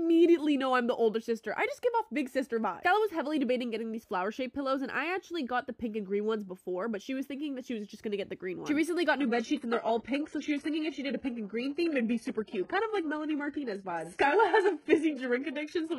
immediately know I'm the older sister. I just give off big sister vibes. Skyla was heavily debating getting these flower shaped pillows and I actually got the pink and green ones before, but she was thinking that she was just gonna get the green one. She recently got new bed sheets and they're all pink, so she was thinking if she did a pink and green theme, it'd be super cute. Kind of like Melanie Martinez vibes. Skyla has a fizzy drink addiction, so